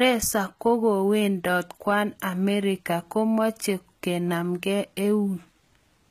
Theresa kokowendat kwang amerika, komache kenamng'e eut